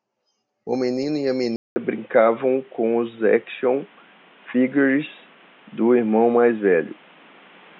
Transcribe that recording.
O menino e menina brincavam com os action figures do irmão mais velho.